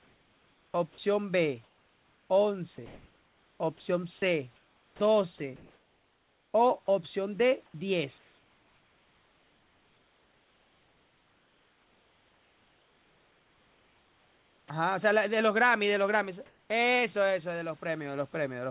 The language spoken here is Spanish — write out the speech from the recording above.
Opción B, once Opción C, doce O opción D, diez Ajá, o sea, la- de los Grammy, de los Grammys. Eso, eso, de los premios, de los premios, de los